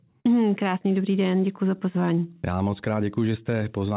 Mhm, krásný dobrý den, děkuji za pozvání. Já moc krát děkuji, že jste pozvání